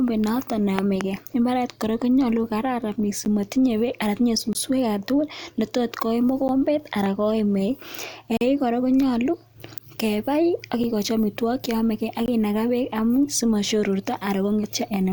mokombet neomege, mbaret kora konyolu kokararan, motinye beek anan ko suswek alaktugul chetot koim mogombet anan koim eik, eik kora konyolu kebai akikochi amitwogik cheomegei akinaga beek simosyororso anan kong'etyo en